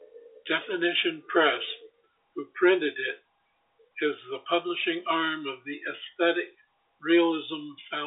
Definition Press, who printed it, is the publishing arm of the Aesthetic Realism